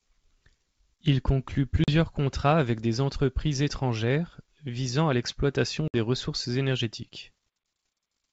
Il conclut plusieurs contrats avec des entreprises étrangères visant à l'exploitation des ressources énergétiques.